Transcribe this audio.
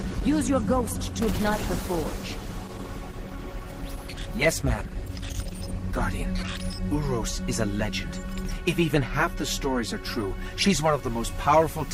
Use your ghost to ignite the Forge. Yes, ma'am. Guardian, Uros is a legend. If even half the stories are true, she's one of the most powerful